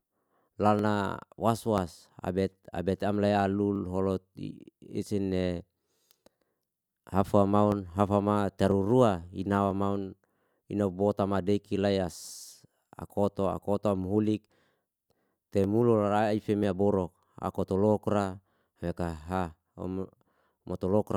lalna was was abet abet amlaya lul holo ti esene hafa maun hafa matururua ina mamaun inabotamadeki layas akoto akoto muhulik temulu rara ifeame boruk aku motolokra wekah hah homo motowokra